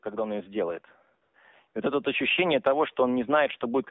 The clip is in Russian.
когда он ее сделает. И вот это вот ощущение того, что он не знает, что будет, когда